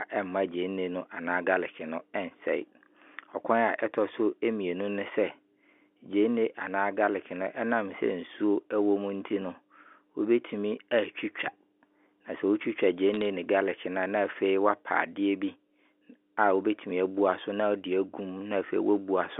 mma gyeene no anaa 'garlic' no nsɛi. Ɔkwan a ɛtɔ so mmienu ne sɛ, gyeene anaa 'garlic' no, ɛnam sɛ nsuo ɛwɔ mu no nti no, wo bɛtumi atwitwa. Na sɛ wo twitwa gyeene ne 'garlic' no a, na afei wo apɛ adeɛ bi a wo bɛtumi abua so na wode agu mu. Na afei wɔabua so